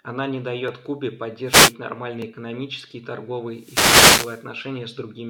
Она не дает Кубе поддерживать нормальные экономические, торговые и финансовые отношения с другими